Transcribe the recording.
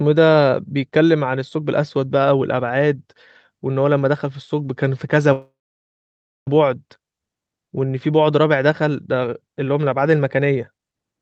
إيه ده بيتكلم عن الثقب الأسود بقى والأبعاد وإن هو لما دخل في الثقب كان في كذا بعد وان في بعد رابع دخل ده اللي هو من الابعاد المكانيه